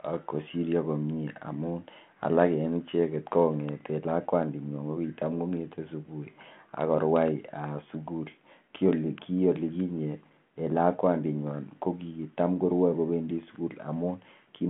ak kosiryo komie amun alak en icheket ko kong'eten lakwandit nywan ko kitam kong'ete subui akorwai sugul kiolikinyet en lakwandit nywan ko kitam korwoe kobendii sugul amun